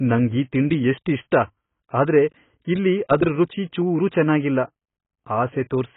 ನಂಗ್ ಈ ತಿಂಡಿ ಎಷ್ಟ್ ಇಷ್ಟ.. ಆದ್ರೆ ಇಲ್ಲಿ ಅದ್ರ್ ರುಚಿ ಚೂರೂ ಚೆನಾಗಿಲ್ಲ, ಆಸೆ ತೋರ್ಸಿ